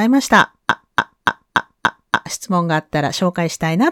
いました。質問があったら紹介したいなと